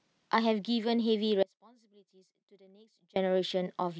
I have given heavy generation of